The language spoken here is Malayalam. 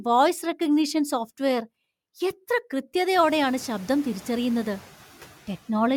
വോയ്സ് റെക്കഗ്നിഷൻ സോഫ്റ്റ്വെയർ എത്ര കൃത്യതയോടെയാണ് ശബ്ദം തിരിച്ചറിയുന്നത്. ടെക്നോളജിയുടെ